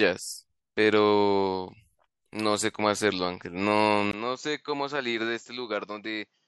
ellas, pero no sé cómo hacerlo, Ángel. No, no sé cómo salir de este lugar donde